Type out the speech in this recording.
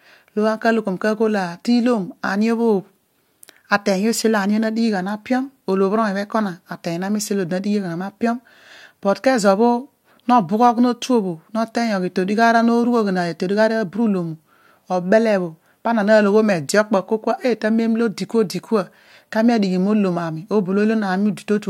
molo ana ka loghom kaghol ti ilom